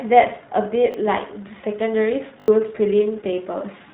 that's a bit like the secondary school's prelim papers